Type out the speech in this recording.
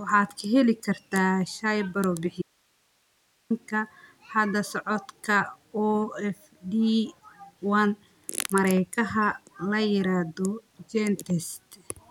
Waxaad ka heli kartaa shaybaarro bixiya baaritaanka hidda-socodka OFD1 mareegaha la yiraahdo GeneTests.